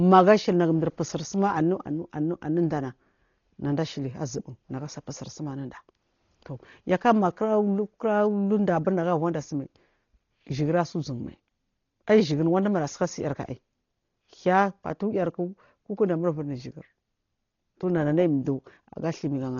magu ashile nagu nduri pu sursum anuda nama anuɗana naɗa shili nɗa azubun nagu asa pusur sum anuɗa to yakarmagu kura wuɗa ga wanda sumai shigir asusun mai al shigir waɗumur asuka su yarku ai hiya, patuyarku, ku kunamur wurinu shiyir tunɗa naɗa aimɗu agathumiga